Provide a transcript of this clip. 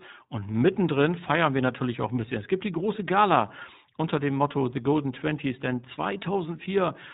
Und mittendrin feiern wir natürlich auch ein bisschen. Es gibt die große Gala unter dem Motto The Golden Twenties, denn 2004